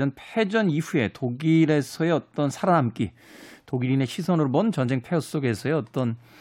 패전 이후에 독일에서의 어떤 살아남기, 독일인의 시선으로 본 전쟁 폐허 속에서의 어떤